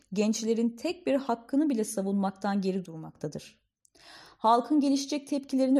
gençlerin tek bir hakkını bile savunmaktan geri durmaktadır. Halkın gelişecek tepkilerini